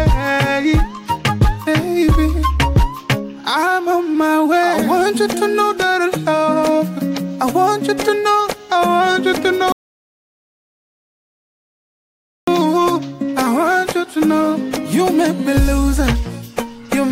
I'm on my way. I want you to know that I love you. I want you to know, I want you to know. I want you to know. You make me lose it. You